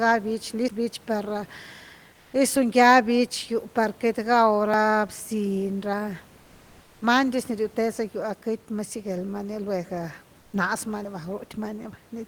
bichi list bichi per gysungya bichi giu’ par kat gau ra bsiny ra maandyz ni riuteza giu’ k>thima siguelma ni luegaa’ rnazmany va ruthimani